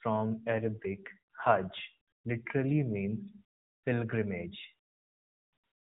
from the Arabic "Hajj" literally meaning 'pilgrimage'.